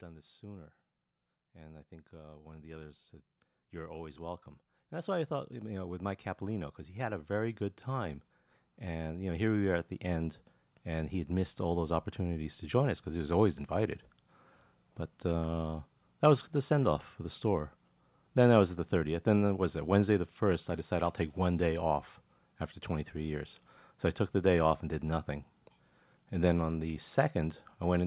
done this sooner. And I think uh, one of the others said, You're always welcome. And that's why I thought, you know, with Mike Capolino, because he had a very good time. And, you know, here we are at the end, and he had missed all those opportunities to join us because he was always invited. But uh, that was the send off for the store. Then that was the 30th. Then that was it Wednesday the 1st. I decided I'll take one day off after 23 years. So I took the day off and did nothing. And then on the 2nd, I went